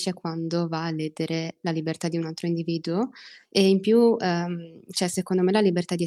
quando va a ledere la libertà di un altro individuo e in più, ehm, cioè secondo me la libertà di